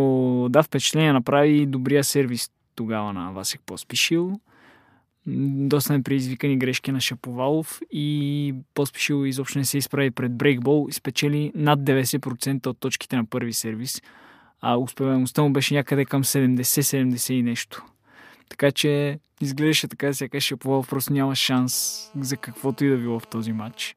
Но да, впечатление направи добрия сервис тогава на Васек Поспишил доста непредизвикани грешки на Шаповалов и Поспешил изобщо не се изправи пред брейкбол и спечели над 90% от точките на първи сервис, а успеваемостта му беше някъде към 70-70 и нещо. Така че изглеждаше така, сякаш Шаповалов просто няма шанс за каквото и да било в този матч.